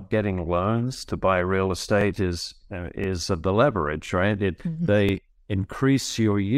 getting loans to buy real estate is uh, is uh, the leverage, right? It, mm-hmm. They increase your